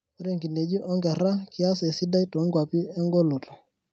Ore ngineji o ngera kias esidai tonkwapi engoloto.